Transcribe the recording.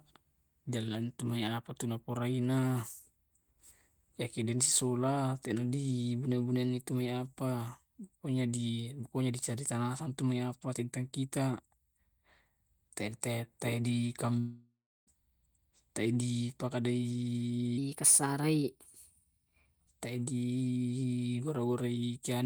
diallantumai apatu napuraina. Yakidinsiula tena di buna bunaina tu mai apa. Pokona di pokonya di cari talasang apa tumai tenteng kita. Te te te di kampai, te di pakadai kassarai, te di pura purai dikianui